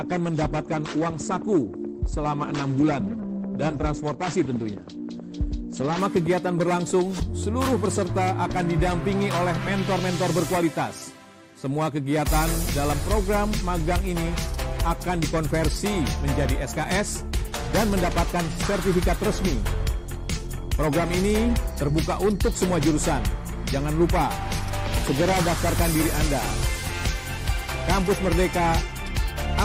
akan mendapatkan uang saku selama enam bulan dan transportasi tentunya. Selama kegiatan berlangsung, seluruh peserta akan didampingi oleh mentor-mentor berkualitas. Semua kegiatan dalam program magang ini akan dikonversi menjadi SKS dan mendapatkan sertifikat resmi. Program ini terbuka untuk semua jurusan. Jangan lupa, segera daftarkan diri Anda. Kampus Merdeka